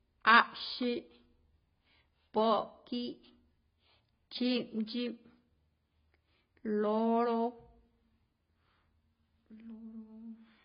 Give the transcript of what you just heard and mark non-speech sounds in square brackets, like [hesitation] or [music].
[hesitation] a'ksyi', po'ki', tzyi'mtzyi'p, loro,